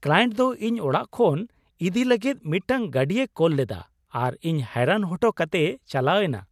Client ᱫᱚ ᱤᱧ ᱚᱲᱟᱜ ᱠᱷᱚᱱ ᱤᱫᱤ ᱞᱟᱹᱜᱤᱫ ᱢᱤᱫᱴᱟᱝ ᱜᱟᱹᱰᱤᱭ ᱠᱳᱞ ᱞᱮᱫᱟ ᱟᱨ ᱤᱧ ᱦᱚᱭᱨᱟᱱ ᱦᱚᱴᱚ ᱠᱟᱛᱮᱭ ᱪᱟᱞᱟᱣ ᱮᱱᱟ ᱾